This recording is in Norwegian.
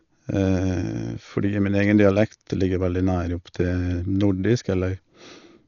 Fordi min egen dialekt ligger veldig nær opptil nordisk, eller